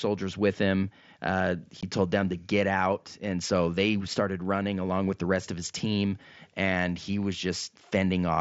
soldiers with him. Uh, he told them to get out. And so they started running along with the rest of his team. And he was just fending